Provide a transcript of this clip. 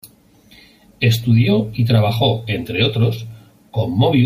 Estudió y trabajó, entre otros, con